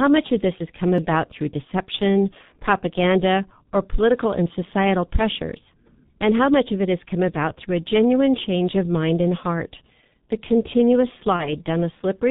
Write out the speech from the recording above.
How much of this has come about through deception, propaganda, or political and societal pressures? And how much of it has come about through a genuine change of mind and heart the continuous slide down the slippery